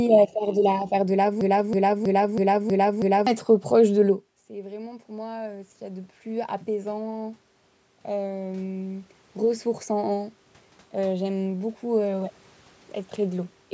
euh, faire de la, faire de la être proche de l'eau. C'est vraiment pour moi euh, ce qu'il y a de plus apaisant, euh, ressourçant. Euh, j'aime beaucoup. euh, ouais, être près de l'eau.